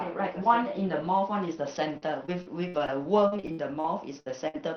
right one in the mouth one is the center with with uh worm in the mouth is the center